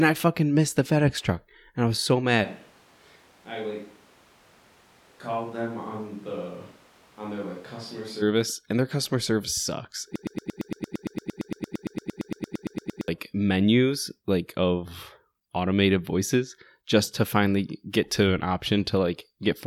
I fucking missed the FedEx truck, and I was so mad. I like called them on the on their like customer service, and their customer service sucks. You like menus like of automated voices just to finally get to an option to like get